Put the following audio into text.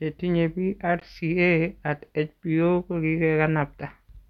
chetinye BRCA@ HBO kogigekanapta